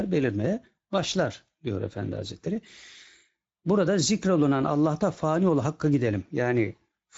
belirmeye başlar diyor Efendi Hazretleri. Burada zikrolunan Allah'ta fani ol hakka gidelim. Yani